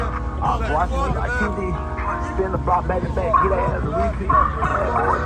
I am watching it on TV, spin the block back to back, get that ass a repeat. Man, like,